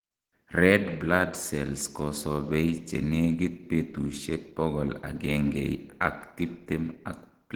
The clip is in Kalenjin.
red blood cells kosobei chenegit betusiek bokol agengei ak tibtem ak